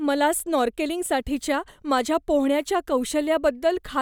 मला स्नॉर्केलिंगसाठीच्या माझ्या पोहण्याच्या कौशल्याबद्दल